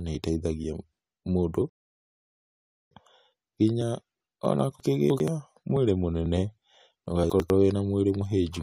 nĩ ĩteithagia mũndũ nginya ona gũkĩgĩa mwĩrĩ mũnene ndũgagĩkorwo wĩ na mwĩrĩ mũhĩnju,